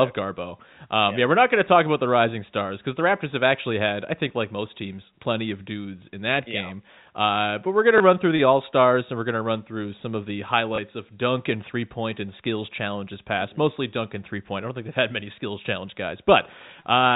love Garbo. Um, yeah. yeah, we're not going to talk about the Rising Stars because the Raptors have actually had, I think, like most teams, plenty of dudes in that yeah. game. Uh, but we're going to run through the All Stars and we're going to run through some of the highlights of dunk and three point and skills challenges past, mm-hmm. mostly dunk and three point. I don't think they've had many skills challenge guys, but uh,